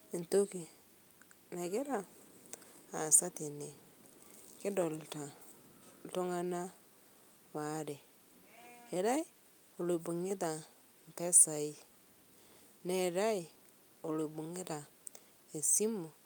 ntoki nagira aasa tenee kidolita ltung'ana waare eatai loibung'ita mpesai neatai oloibung'ita esimu